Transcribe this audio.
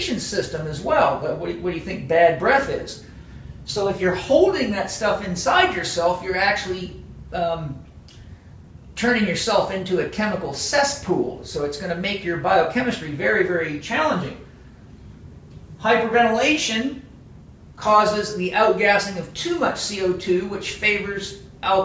system as well. But what do, you, what do you think bad breath is? So if you're holding that stuff inside yourself, you're actually um, turning yourself into a chemical cesspool. So it's going to make your biochemistry very, very challenging. Hyperventilation causes the outgassing of too much CO2, which favors